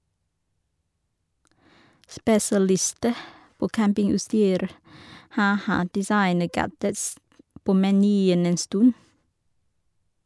Spesialister på campingutstyr har hatt designergadgets på menyen en stund.